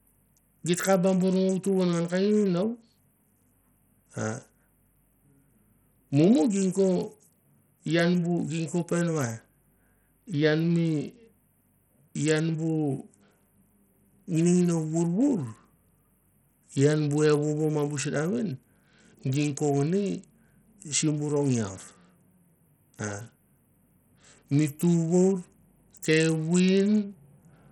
Gitak abor ngou tu vangang ka i ngou a mumu kungko ian bu ginko pevin iwa ian mi ian bu nginingino vurvur ian lomen m snan mi ven ginko ngomi simbore ngia a mi tu vov kevin